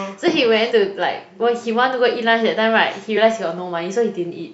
so he went to like when he want to go eat lunch that time right he realised he got no money so he didn't eat